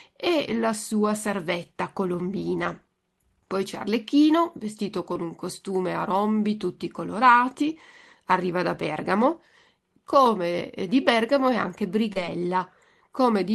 e la sua servetta colombina. Poi c'è Arlecchino, vestito con un costume a rombi tutti colorati, arriva da Bergamo. Come di Bergamo è anche Brighella. Come